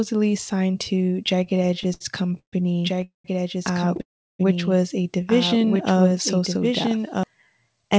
supposedly signed to Jagged Edge's company, uh, which was a division of So So Def.